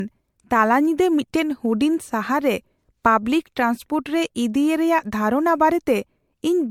ᱛᱟᱞᱟ ᱧᱤᱫᱟᱹ ᱢᱤᱫᱴᱟᱝ ᱦᱩᱰᱤᱧ ᱥᱟᱦᱟᱨ ᱨᱮ ᱯᱟᱵᱽᱞᱤᱠ ᱴᱨᱟᱱᱥᱯᱳᱨᱴ ᱨᱮ ᱤᱫᱤ ᱮ ᱨᱮᱭᱟᱜ ᱫᱷᱟᱨᱚᱱᱟ ᱵᱟᱨᱮᱛᱮ ᱤᱧ